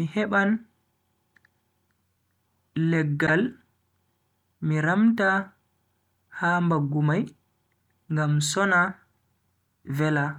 heban leggal mi ramta ha mbaggu mai ngam sona vela.